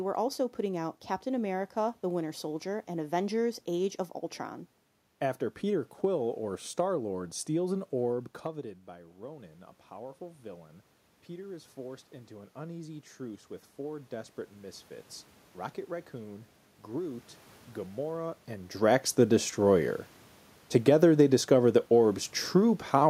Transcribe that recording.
were also putting out Captain America, The Winter Soldier, and Avengers Age of Ultron. After Peter Quill, or Star Lord, steals an orb coveted by Ronan, a powerful villain, Peter is forced into an uneasy truce with four desperate misfits Rocket Raccoon, Groot, Gamora, and Drax the Destroyer. Together they discover the orb's true power